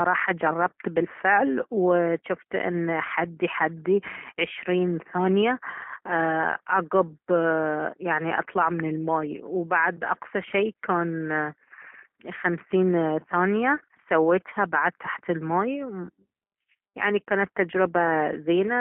صراحة جربت بالفعل وجفت ان حدي حدي عشرين ثانية ايه عقب يعني اطلع من الماي وبعد اقصى شي كان خمسين ثانية سويتها بعد تحت الماي يعني كانت تجربة زينة